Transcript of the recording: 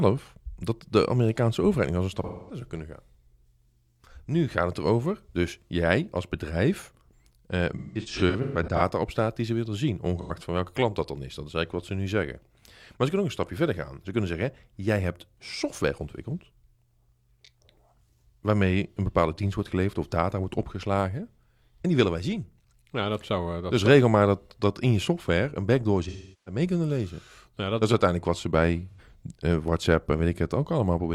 zelf dat de Amerikaanse overheid nog eens een stapje kunnen gaan. Nu gaat het erover, dus jij als bedrijf eh, bezit service waar data op staat die ze willen zien, ongeacht van welke klant dat dan is. Dat is eigenlijk wat ze nu zeggen. Maar ze kunnen ook een stapje verder gaan. Ze kunnen zeggen, jij hebt software ontwikkeld waarmee een bepaalde dienst wordt geleverd of data wordt opgeslagen. En die willen wij zien. Ja, dat zou, eh, dus regel maar dat, dat in je software een backdoor mee kunnen lezen. dat... is uiteindelijk wat ze bij eh, WhatsApp en weet ik het ook allemaal proberen,